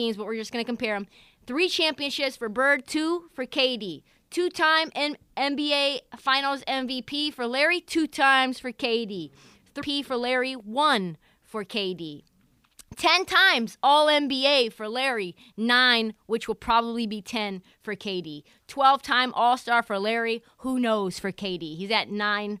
teams, but we're just going to compare them. Three championships for Bird, two for KD. Two time M- NBA Finals MVP for Larry, two times for KD. Three MVP for Larry, one for KD. 10 times All NBA for Larry, 9, which will probably be 10 for KD. 12 time All Star for Larry, who knows for KD? He's at 9,